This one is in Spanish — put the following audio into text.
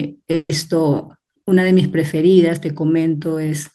he visto una de mis preferidas, te comento, es